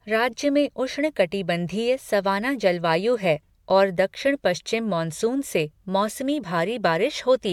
राज्य में उष्णकटिबँधीय सवाना जलवायु है और दक्षिण पश्चिम मानसून से मौसमी भारी बारिश होती